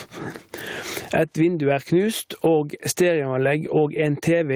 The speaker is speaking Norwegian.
Et vindu er knust, og stereoanlegg og en tv